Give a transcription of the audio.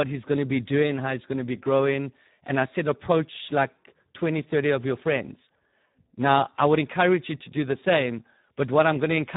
he's going to be doing, how he's going to be growing. And I said, approach like 20, 30 of your friends. Now, I would encourage you to do the same, but what I'm going to